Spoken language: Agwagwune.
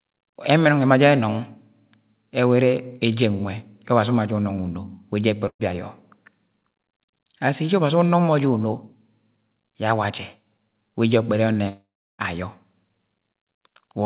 ẹnung ẹma jẹ ẹnọng ẹwẹ ẹrẹ eje nwẹ yẹ obazi uma jẹ uno yẹ awa jẹ wa eje ẹkpẹrẹ onnẹ ayọ wa